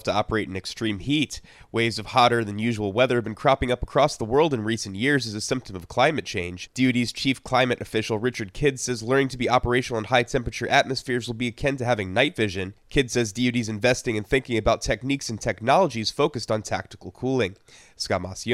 to operate in extreme heat. Waves of hotter than usual weather have been cropping up across the world in recent years as a symptom of climate change. DoD's chief climate official Richard Kidd says learning to be operational in high temperature atmospheres will be akin to having night vision. Kidd says DoD's investing and in thinking about techniques and technologies focused on tactical cooling. Scott Maucione,